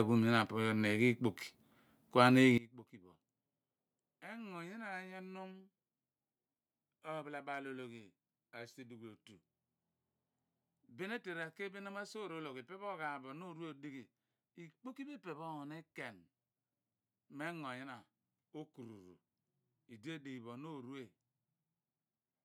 miaghem ina pho niighi ikpoki kuna kum engo nyina enum ophala baal ologhi asidighiel otu bin etan reki namasoor oloogh ipe nanyina eghaaph bo naorue odighi mo engo, nyina okuru ru idi edighi bour no rue